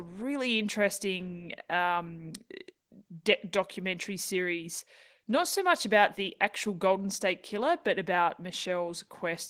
really interesting um, de- documentary series not so much about the actual Golden State Killer, but about Michelle's quest